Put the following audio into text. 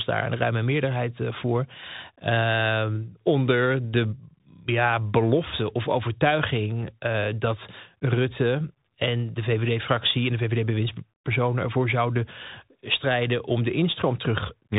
daar een ruime meerderheid eh, voor. Ehm, onder de ja, belofte of overtuiging eh, dat Rutte en de VVD-fractie en de VVD-bewindspersonen ervoor zouden strijden om de instroom terug